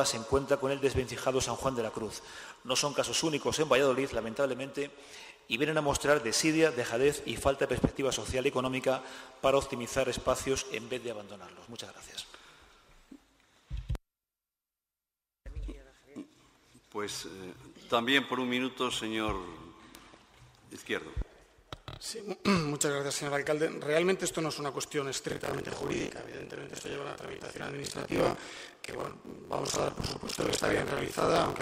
se encuentra con el desvencijado San Juan de la Cruz. No son casos únicos en Valladolid, lamentablemente, y vienen a mostrar desidia, dejadez y falta de perspectiva social y económica para optimizar espacios en vez de abandonarlos. Muchas gracias. Pues eh, también por un minuto, señor Izquierdo. Sí, muchas gracias, señor alcalde. Realmente esto no es una cuestión estrictamente jurídica. Evidentemente esto lleva una tramitación administrativa que, bueno, vamos a dar por supuesto que está bien realizada, aunque